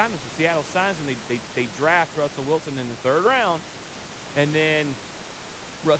him. So Seattle signs him. They, they, they draft Russell Wilson in the third round. And then Russell